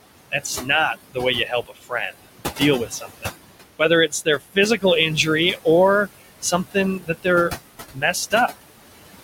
That's not the way you help a friend deal with something, whether it's their physical injury or something that they're messed up.